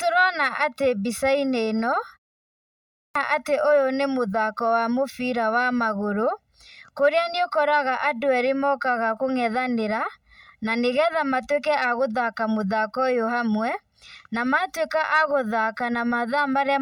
Nĩtũrona atĩ mbicainĩ ĩno, atĩ ũyũ nĩ mũthako wa mũbira wa magũrũ, kũrĩa nĩũkoraga andũ erĩ mokaga kũngethanĩra, na nĩgetha matuĩke a gũthaka mũthako ũyũ hamwe, namatuĩka agũthaka na mathaa marĩa